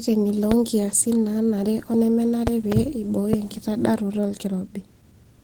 reteni loo nkiasin naanare onemenare pee eiboyoo ekitadaroto olkirobi.